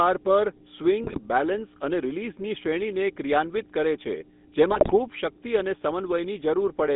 બાર પર swing, balance અને રીલીઝની શ્રેણીને ક્રિયાન્વિત કરે છે જેમાં ખૂબ શક્તિ અને સમન્વયની જરૂર પડે